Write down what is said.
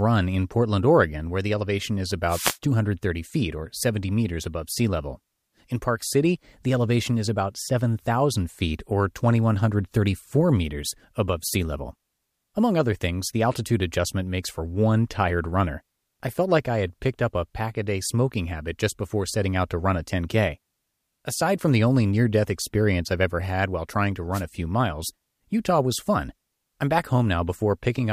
run in Portland, Oregon, where the elevation is about 230 feet or 70 meters above sea level. In Park City, the elevation is about 7,000 feet or 2,134 meters above sea level. Among other things, the altitude adjustment makes for one tired runner. I felt like I had picked up a pack a day smoking habit just before setting out to run a 10K. Aside from the only near death experience I've ever had while trying to run a few miles, Utah was fun. I'm back home now before picking